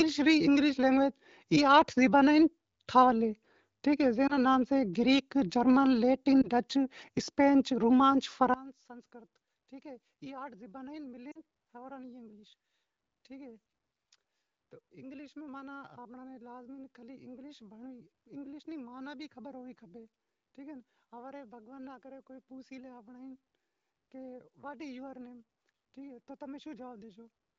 انگلش لینگویج۔ ای آٹھ زبانیں اہیں، زیں را نام سیں، گریک، جرمن، لیٹن، ڈچ، اسپین، رومانچ، فرینچ، سنسکرت۔ ای آٹھ زبانیں ملے ٹھرائنڑی اے انگلش، ٹھیک اے، انگلش لازمی بھنڑنڑ کھپے ان انگلش ری ماناں ری بھی خبر ہونرنڑ کھپے، ہوارے بھوان ناں کرے کوئی پوسے آپاں ناں کہ واٹ از یوئر نیم تو تمیں شوں جواب ڈیشو؟